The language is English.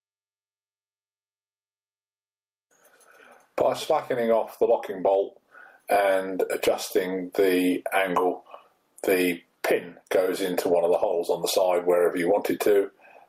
By slackening off the locking bolt and adjusting the angle, the pin goes into one of the holes on the side wherever you want it to